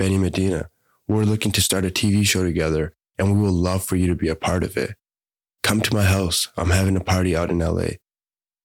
Benny Medina. We're looking to start a TV show together and we would love for you to be a part of it. Come to my house. I'm having a party out in LA.